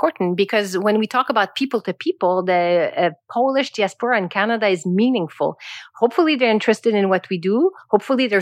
important because when we talk about people to people, the uh, Polish diaspora in Canada is meaningful. Hopefully, they're interested in what we do. Hopefully, they're